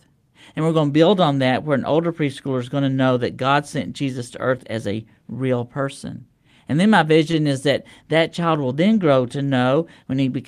and we're going to build on that where an older preschooler is going to know that God sent Jesus to earth as a real person. And then my vision is that that child will then grow to know when he